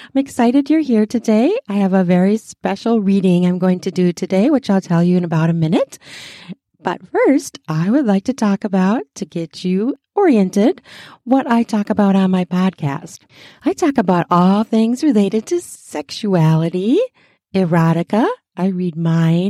I'm excited you're here today. I have a very special reading I'm going to do today, which I'll tell you in about a minute. But first, I would like to talk about, to get you oriented, what I talk about on my podcast. I talk about all things related to sexuality, erotica, I read mine